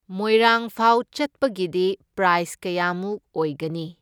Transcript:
ꯃꯣꯏꯔꯥꯡꯐꯥꯎ ꯆꯠꯄꯒꯤꯗꯤ ꯄ꯭ꯔꯥꯏꯁ ꯀꯌꯥꯃꯨꯛ ꯑꯣꯏꯒꯅꯤ꯫